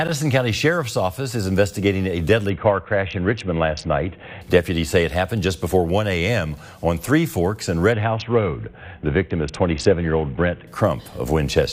Madison County Sheriff's Office is investigating a deadly car crash in Richmond last night. Deputies say it happened just before 1 a.m. on Three Forks and Red House Road. The victim is 27-year-old Brent Crump of Winchester.